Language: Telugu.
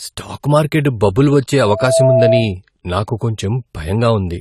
స్టాక్ మార్కెట్ బబుల్ వచ్చే అవకాశం ఉందని నాకు కొంచెం భయంగా ఉంది.